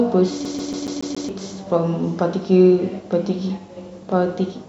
proceeds from participation